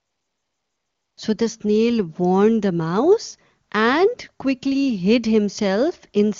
so the warned the mouse and quickly hid ہم